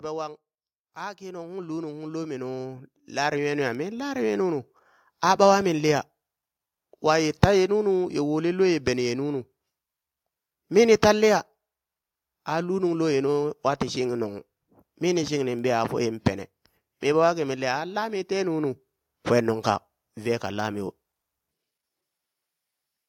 gaɓe wang a ki nungkung lu nuŋ lomi nuu lare nwe nuya? min lare nwe nunu, a ɓawa min liya? waye taye nunu! ye wolen lue ye benye nunu, mi ni tan liya a luu nung loye nuu wati shing nuŋ, mini shing nin biya? a foyen pene, mi ɓawa kimin liya? an lami tee nunu kwen nungka ve ka lamyo.